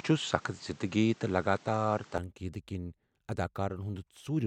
چُھس سخت زندگی تہٕ لگاتار تنقیٖد كِنۍ اداكارن ہُند ژورِ